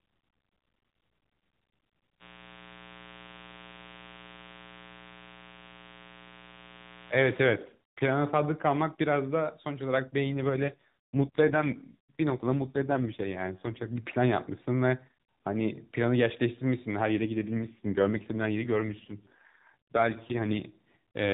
Evet evet. Plana sadık kalmak biraz da sonuç olarak beyni böyle mutlu eden bir noktada mutlu eden bir şey yani. Sonuç olarak bir plan yapmışsın ve hani planı gerçekleştirmişsin. Her yere gidebilmişsin. Görmek istediğin her yeri görmüşsün. Belki hani